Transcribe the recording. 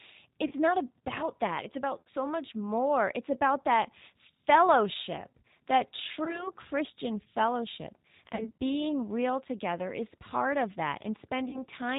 It's not about that. It's about so much more. It's about that fellowship, that true Christian fellowship. And being real together is part of that, and spending time